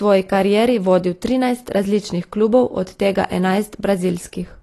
svoji karieri vodil trinajst različnih klubov, od tega enajst brazilskih.